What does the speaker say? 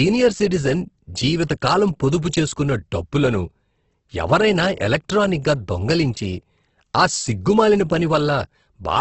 senior citizen జీవిత కాలం పొదుపు చేసుకున్న డబ్బులను ఎవరైనా ఎలక్ట్రానిక్గా దొంగిలించి, ఆ సిగ్గుమాలిన పని వల్ల బాధ